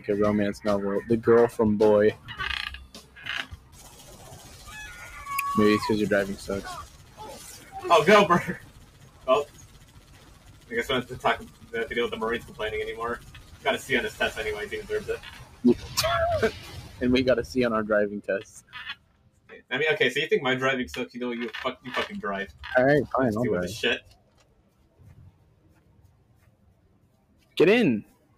a romance novel. The girl from boy. Maybe it's because your driving sucks. Oh, go, Bird! Well, I guess we don't have to, talk, have to deal with the Marines complaining anymore. Got a C on his test anyway, he deserves it. and we got a C on our driving test. I mean, okay, so you think my driving sucks, you know you, fuck, you fucking drive. Alright, fine, I'll drive. shit. Get in!